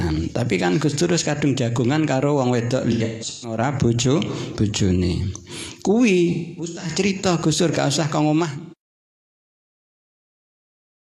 Tapi kan Gustur wis kadung jagungan karo wong wedok liya sing ora bojo bojone. Kui, gak usah cerita Gusur gak usah kang omah muni ngene dek aku mau sepurane ya aku